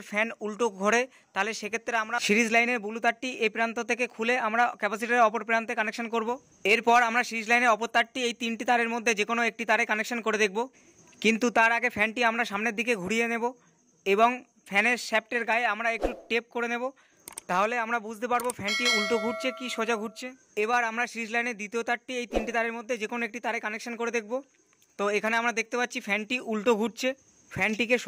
Fan উল্টো ঘোরে তাহলে সেক্ষেত্রে আমরা সিরিজ লাইনের ব্লু তারটি এই প্রান্ত থেকে খুলে আমরা ক্যাপাসিটারের অপর প্রান্তে কানেকশন করব। এরপর আমরা সিরিজ লাইনের অপর তারটি এই তিনটি তারের মধ্যে যে কোনো একটি তারে কানেকশন করে দেখব কিন্তু তার আগে ফ্যানটি আমরা সামনের দিকে ঘুরিয়ে নেব এবং ফ্যানের শ্যাপ্টের গায়ে আমরা একটু টেপ করে নেব তাহলে আমরা বুঝতে পারবো ফ্যানটি উল্টো ঘুরছে কি সোজা ঘুরছে এবার আমরা সিরিজ লাইনের দ্বিতীয় তারটি এই তিনটি তারের মধ্যে যে কোনো একটি তারে কানেকশন করে দেখবো তো এখানে আমরা দেখতে পাচ্ছি ফ্যানটি উল্টো ঘুরছে ফ্যানটিকে